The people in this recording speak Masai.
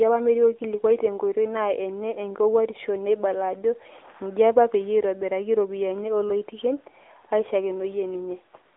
apa metii olkilikuai tenkoitoi naa ene nkowuarisho neibala ajo ejii apa peyie eibooriaki iropiyiani oloitekin," eishakenoyia ninye.